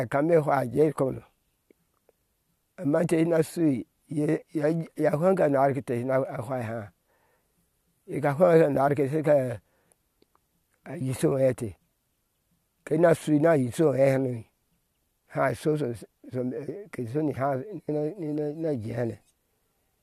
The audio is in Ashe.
kame fwi jeyir komno amma tena shui yeye fweŋke ana har kete na fwai ihaá ye ka fweŋ na harke ye shika ayisho oɛɛtɛ kenashui na yisho oɛɛhɛno háásho sosai shmee ke shoni háá naje hane